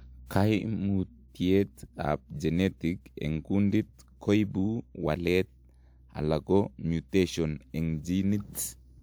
Kaimutiet ab genetic eng' kundit koibu waleet alako mutation eng' genit